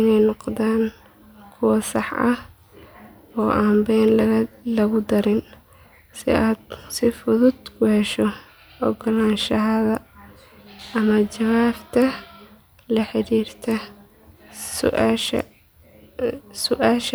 inay noqdaan kuwo sax ah oo aan been lagu darin si aad si fudud ku hesho oggolaanshaha ama jawaabta la xiriirta su’aasha